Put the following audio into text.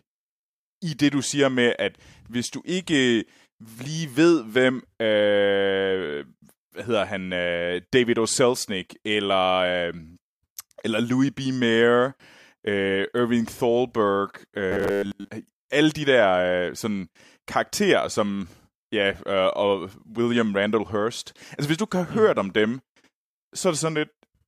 i det, du siger med, at hvis du ikke øh, lige ved, hvem... Øh, hvad hedder han? Øh, David O. Selznick, eller, øh, eller Louis B. Mayer, øh, Irving Thalberg, øh, alle de der øh, sådan karakterer, som ja, øh, og William Randall Hearst. Altså, hvis du ikke har hørt om mm. dem, så er det sådan lidt,